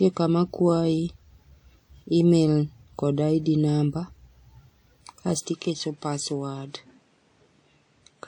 kama kwayi email kod ID namba, kaito iketo password